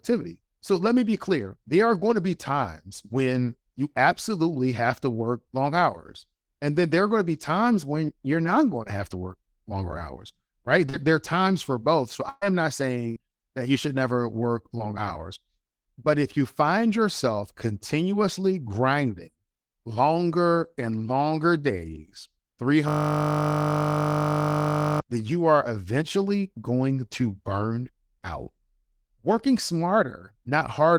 productivity. So, let me be clear there are going to be times when you absolutely have to work long hours. And then there are going to be times when you're not going to have to work longer hours, right? There, there are times for both. So I am not saying that you should never work long hours. But if you find yourself continuously grinding longer and longer days, then you are eventually going to burn out. Working smarter, not harder,